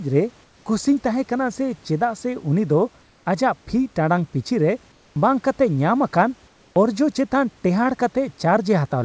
ᱨᱮ ᱠᱩᱥᱤᱧ ᱛᱟᱦᱮᱸ ᱠᱟᱱᱟ ᱪᱮᱫᱟᱜ ᱥᱮ ᱩᱱᱤ ᱫᱚ ᱟᱡᱟᱜ ᱯᱷᱤ ᱴᱟᱲᱟᱝ ᱯᱤᱪᱷᱤ ᱨᱮ ᱵᱟᱝ ᱠᱟᱛᱮᱜ ᱧᱟᱢ ᱟᱠᱟᱱ ᱚᱨᱡᱚ ᱪᱮᱛᱟᱱ ᱴᱮᱦᱟᱴ ᱠᱟᱛᱮᱭ ᱪᱟᱨᱡᱽᱼᱮ ᱦᱟᱛᱟᱣ